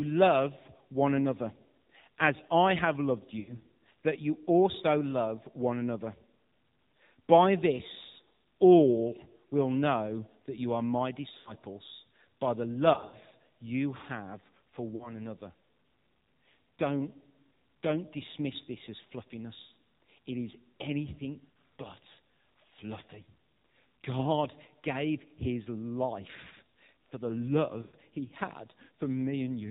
love one another. As I have loved you, that you also love one another. By this, all will know that you are my disciples, by the love you have for one another. Don't, don't dismiss this as fluffiness. It is anything but fluffy. God gave his life for the love he had for me and you.